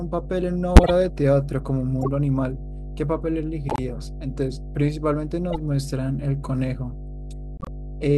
un papel en una obra de teatro como un mundo animal, ¿qué papel elegirías? Entonces, principalmente nos muestran el conejo.